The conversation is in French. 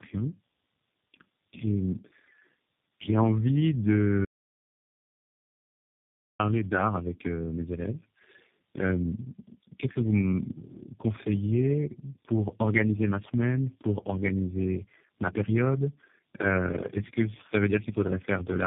section, et j'ai envie de parler d'art avec euh, mes élèves. Euh, qu'est-ce que vous me conseillez pour organiser ma semaine, pour organiser ma période euh, Est-ce que ça veut dire qu'il faudrait faire de